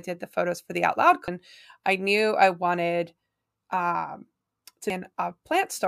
did the photos for the Out Loud collection, I knew I wanted um, to in a plant